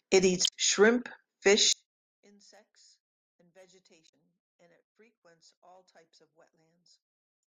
It eats shrimp, fish, insects, and vegetation, and it frequents all types of wetlands.